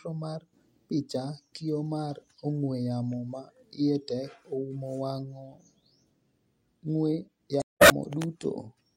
mar picha, kio mar ong'we yamo ma iye tek oumo wang' ong'we yamo duto